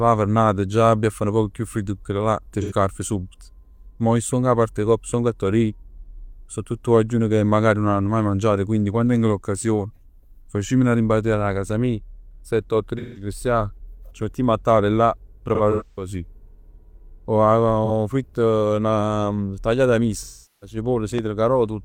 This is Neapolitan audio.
fa 'a vernata già abbia a fa nu poc chiù fridd, cu chella'llà t' scass subito. Mo ij stong 'a parte 'e copp, stong a Torino, so tutt guagliun che magari nun hanno maje mangiato e quindi quando tengo l'occasione, facimm 'na rimpatriata 'a casa mij, sett, otto, cristiani. C' mettimm a tavola tutt là e preparo tutt cos ij. 'O fritto, 'na tagliata mista, cipolle, sedano, carote buttat